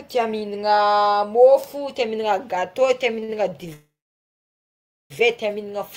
tia mihinana mofo tia mihinana gato tia mihinana divay tia minana